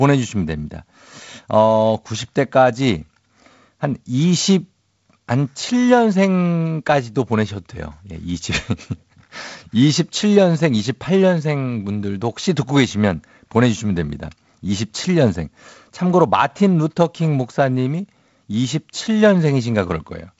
보내주시면 됩니다. 어, 90대까지 한 20, 한 7년생까지도 보내셔도 돼요. 예, 20. 27년생, 28년생 분들도 혹시 듣고 계시면 보내주시면 됩니다. 27년생. 참고로 마틴 루터킹 목사님이 27년생이신가 그럴 거예요.